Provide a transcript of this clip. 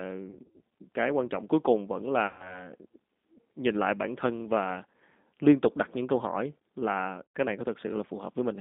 cái quan trọng cuối cùng vẫn là nhìn lại bản thân và liên tục đặt những câu hỏi là cái này có thực sự là phù hợp với mình